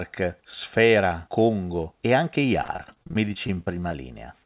Park, Sfera, Congo e anche IAR, Medici in prima linea.